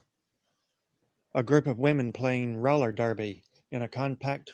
A group of women playing roller derby in a compact